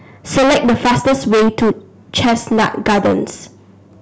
select the fastest way to Chestnut Gardens